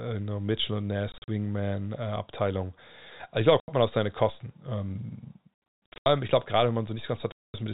äh, no, ne, Mitchell und Ness Swingman-Abteilung. Äh, also ich glaube, kommt man auf seine Kosten. Ähm, vor allem, ich glaube, gerade wenn man so nicht ganz vertraut ist mit